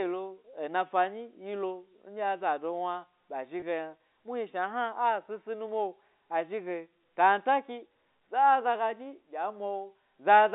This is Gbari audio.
deyiho, ena fanyi, yilo, ndye aza do wna ɓa zhi ge yna muhni shna hna a sisi nu mwo, azhige tantaki zaza ga ɗyi ɗye a mwa wo, zaza